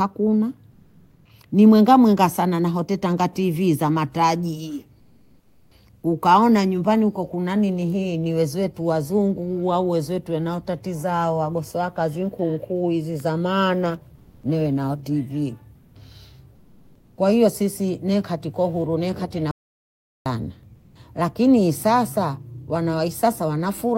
henkakuna, ni mwenga mwenga sana na hoti tanga TV za matajii ukaona nyumbani kuna nini hii ni wezetu wazungu au wezetu niwaotatezao wagosoao kazi nkuunkuu hizi za maana ne nao TV kwa hiyo sisi ne nkati tuko huru ne nkati na sana, lakini sasa wanawaisasa wana